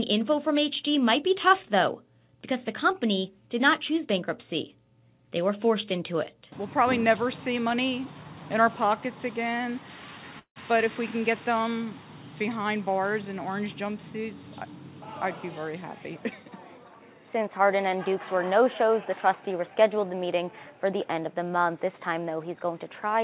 info from HD might be tough, though, because the company did not choose bankruptcy. They were forced into it. We'll probably never see money in our pockets again, but if we can get them behind bars in orange jumpsuits, I'd be very happy. Since Hardin and Dukes were no shows, the trustee rescheduled the meeting for the end of the month. This time, though, he's going to try